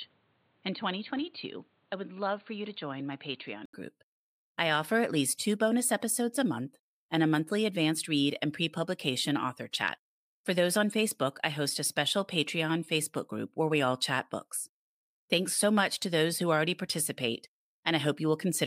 In 2022, I would love for you to join my Patreon group. I offer at least two bonus episodes a month and a monthly advanced read and pre publication author chat. For those on Facebook, I host a special Patreon Facebook group where we all chat books. Thanks so much to those who already participate, and I hope you will consider